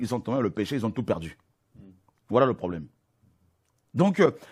ils ont tombé le péché, ils ont tout perdu. Voilà le problème. Donc, euh,